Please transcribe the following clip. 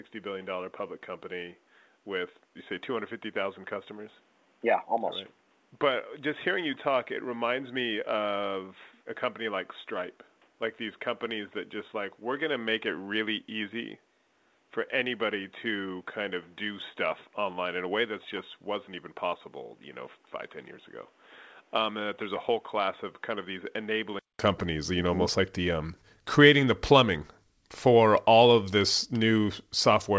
$60 billion public company with, you say, 250,000 customers? Yeah, almost. Right. But just hearing you talk, it reminds me of a company like Stripe, like these companies that just like, we're going to make it really easy for anybody to kind of do stuff online in a way that just wasn't even possible, you know, five, ten years ago. Um, and that there's a whole class of kind of these enabling companies, you know, mm-hmm. almost like the um, creating the plumbing for all of this new software